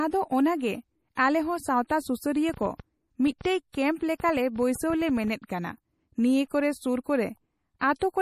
ᱟᱫᱚ ᱚᱱᱟᱜᱮ ᱟᱞᱮ ᱦᱚᱸ ᱥᱟᱣᱛᱟ ᱥᱩᱥᱟᱹᱨᱤᱭᱟᱹ ᱠᱚ ᱢᱤᱫᱴᱮᱡ ᱠᱮᱢᱯ ᱞᱮᱠᱟᱞᱮ ᱵᱟᱹᱭᱥᱟᱹᱣ ᱞᱮ ᱢᱮᱱᱮᱫ ᱠᱟᱱᱟ, ᱱᱤᱭᱟᱹ ᱠᱚᱨᱮ, ᱥᱩᱨ ᱠᱚᱨᱮ ᱟᱰᱛᱳ